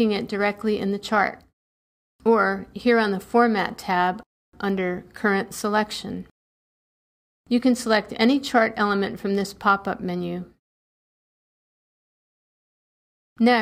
it directly in the chart, or here on the Format tab under Current Selection. You can select any chart element from this pop-up menu.